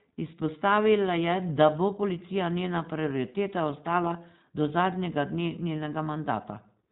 Izpostavila je, da bo policija njena prioriteta ostala do zadnjega dne njenega mandata.